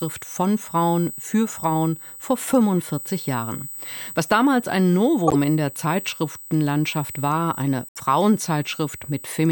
von Frauen für Frauen vor 45 Jahren. Was damals ein Novum in der Zeitschriftenlandschaft war, eine Frauenzeitschrift mit